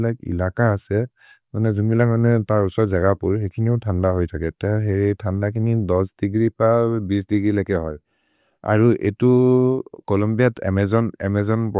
इलक असे। जुम्बिलग् अने त उस्व जगपुर्, हेति निउ थन्द होइ थके, हेरि थन्द किनु दस्स् देग्री प बिस्स् देग्री लेके है, अरु हेतु कोलम्बि अत् अमजोन्, अमजोन्